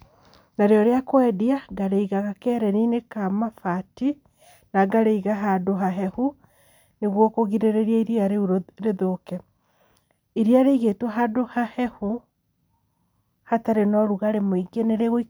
Narĩo rĩa kwendia ngarĩiga gakereni-inĩ ka mabati na ngarĩiga handũ hahehu, nĩguo kũgirĩrĩria iria rĩu rĩthũke. Iria rĩigĩtwo handũ hahehu, hatarĩ na ũrugarĩ mũingĩ nĩ rĩgũikara